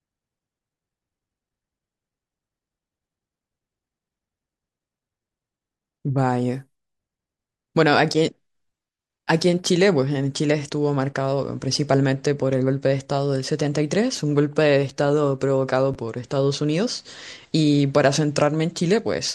Vaya. Bueno, aquí, aquí en Chile, pues en Chile estuvo marcado principalmente por el golpe de Estado del 73, un golpe de Estado provocado por Estados Unidos. Y para centrarme en Chile, pues,